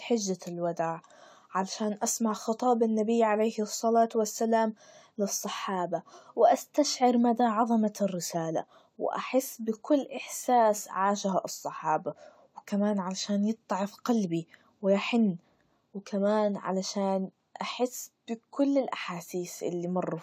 حجة الوداع, علشان أسمع خطاب النبي, عليه الصلاة والسلام, والصحابة, وأستشعر مدى عظمة الرسالة, وأحس بكل إحساس عاشه الصحابة, وكمان علشان يتعظ قلبي, ويحن, وكمان علشان أحس بكل الأحاسيس اللي مروا